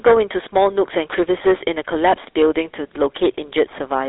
go into small nooks and crevices in a collapsed building to locate injured